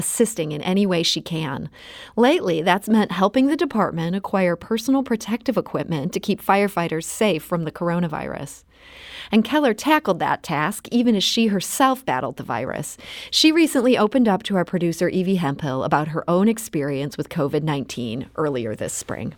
assisting in any way she can. Lately, that's meant helping the department acquire personal protective equipment to keep firefighters safe from the coronavirus. And Keller tackled that task even as she herself battled the virus. She recently opened up to our producer, Evie Hemphill about her own experience with COVID 19 earlier this spring